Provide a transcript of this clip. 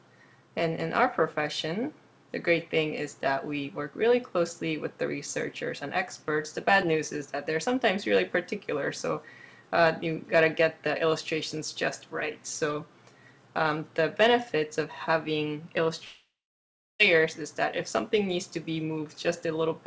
And in our profession, the great thing is that we work really closely with the researchers and experts. The bad news is that they're sometimes really particular, so uh, you gotta get the illustrations just right. So um, the benefits of having illustrations layers is that if something needs to be moved just a little